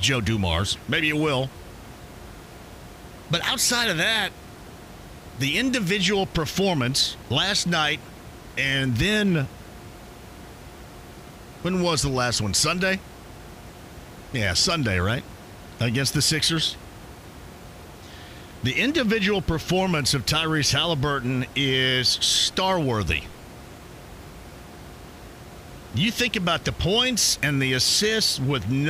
Joe Dumars. Maybe it will. But outside of that, the individual performance last night and then when was the last one? Sunday? Yeah, Sunday, right? Against the Sixers. The individual performance of Tyrese Haliburton is star worthy. You think about the points and the assists with